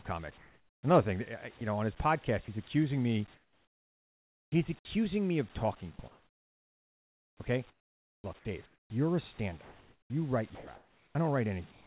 comic. Another thing, eh, eh, you know, on his podcast, he's accusing me. He's accusing me of talking points. Okay, look, Dave, you're a stand-up. You write your act. I don't write anything.